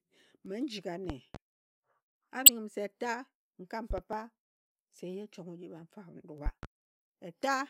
Njigha nne. Abhing m se etta, nkam papa, se eye chong oji bha mfao, me ndua. Etta,